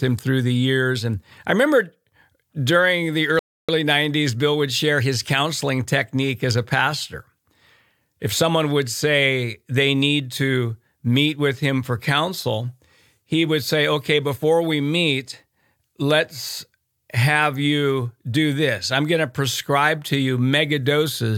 him through the years, and I remember during the early '90s, Bill would share his counseling technique as a pastor. If someone would say they need to meet with him for counsel, he would say, "Okay, before we meet, let's have you do this. I'm going to prescribe to you mega doses